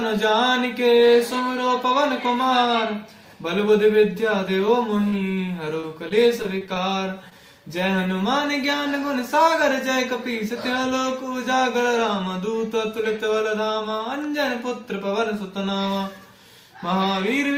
तन जान के सुमरो पवन कुमार बल बुद्ध विद्या देव मुनि हरो कलेश विकार जय हनुमान ज्ञान गुण सागर जय कपी सत्यालोक उजागर राम दूत तुलित बल राम अंजन पुत्र पवन सुतनामा महावीर